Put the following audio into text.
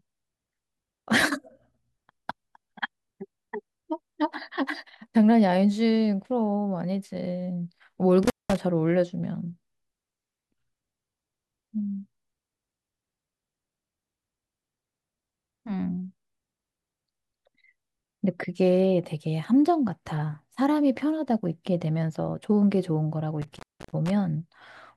장난이 아니지. 그럼, 아니지. 월급이나 잘 올려주면. 음. 음. 근데 그게 되게 함정 같아. 사람이 편하다고 있게 되면서 좋은 게 좋은 거라고 보면,